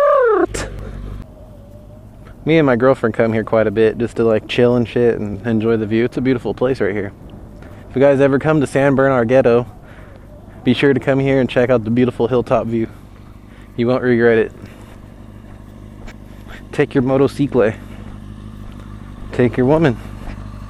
me and my girlfriend come here quite a bit just to like chill and shit and enjoy the view. It's a beautiful place right here. If you guys ever come to San Bernardino, be sure to come here and check out the beautiful hilltop view. You won't regret it. Take your motocicle. Take your woman.